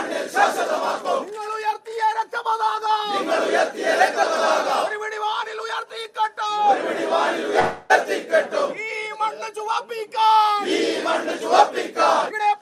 മണ്ണിൽ ശാശ്വതമാക്കും നിങ്ങൾ ഉയർത്തിയ രക്തപതാക നിങ്ങൾ ഉയർത്തിയ രക്തപതാക ഒരു പിടി വാനിൽ ഉയർത്തിക്കട്ടെ ഒരു പിടി വാനിൽ ചുവപ്പിക്കാൻ ഈ മണ്ണ് ചുവപ്പിക്കാൻ ഇവിടെ